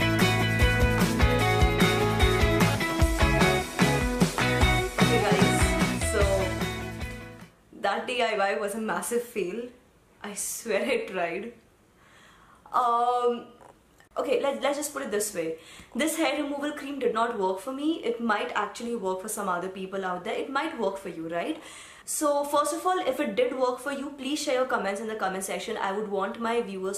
guys, so that DIY was a massive fail. I swear I tried. Um, okay let, let's just put it this way this hair removal cream did not work for me it might actually work for some other people out there it might work for you right so first of all if it did work for you please share your comments in the comment section i would want my viewers